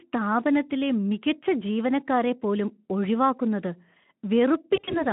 സ്ഥാപനത്തിലെ മികച്ച ജീവനക്കാരെ പോലും ഒഴിവാക്കുന്നത് വെറുപ്പിക്കുന്നതാണ്.